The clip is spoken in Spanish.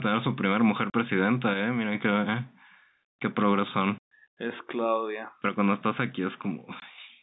tener su primera mujer presidenta, ¿eh? Mira qué, qué progresón. Es Claudia. Pero cuando estás aquí es como...